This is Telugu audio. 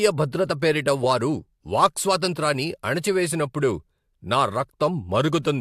భద్రత పేరిట వారు వాక్స్వాతంత్రాన్ని అణచివేసినప్పుడు నా రక్తం మరుగుతుంది.